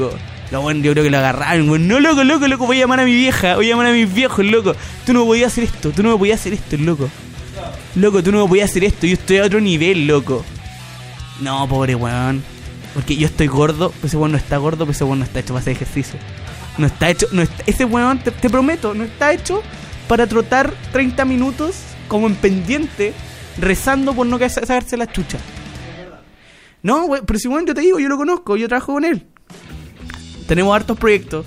La bueno, yo creo que lo agarraron, No, loco, loco, loco, voy a llamar a mi vieja, voy a llamar a mis viejos, loco. Tú no podías hacer esto, tú no me podías hacer esto, loco. Loco, tú no me podías hacer esto, yo estoy a otro nivel, loco. No, pobre weón. Porque yo estoy gordo, pero ese weón no está gordo, pero ese weón no está hecho para hacer ejercicio. No está hecho. No está, ese weón, te, prometo, no está hecho para trotar 30 minutos como en pendiente, rezando por no sacarse la chucha. No, pero si weón, yo te digo, yo lo conozco, yo trabajo con él. Tenemos hartos proyectos